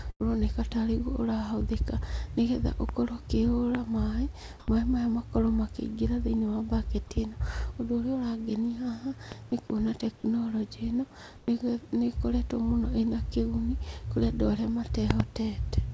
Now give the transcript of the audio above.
ũroneka tarĩguo ũrahũthĩka, nĩgetha ũkorwo ũkĩhũra maĩ, maĩ maya makorwo makĩingĩra thĩinĩ wa baketi ĩno. Ũndũ ũrĩa ũrangenia haha nĩ kuona tekinoronjĩ ĩno nĩ ĩkoretwo mũno ĩna kĩguni kũrĩ andũ arĩa matehotete.